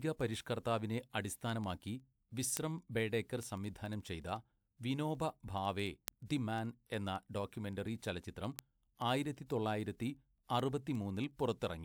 പരിഷ്കർത്താവിനെ അടിസ്ഥാനമാക്കി വിശ്രം ബേഡേക്കർ സംവിധാനം ചെയ്ത വിനോബ ഭാവെ, ദി മാൻ എന്ന ഡോക്യുമെന്ററി ചലച്ചിത്രം ആയിരത്തി തൊള്ളായിരത്തി അറുപത്തിമൂന്നിൽ പുറത്തിറങ്ങി.